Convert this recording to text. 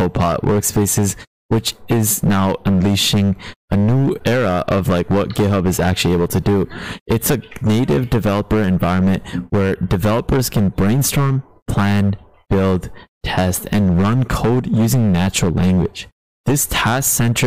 Copilot workspaces which is now unleashing a new era of like what GitHub is actually able to do. It's a native developer environment where developers can brainstorm, plan, build, test, and run code using natural language. This task-centric